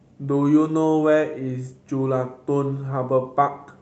do you know where is Jelutung Harbour Park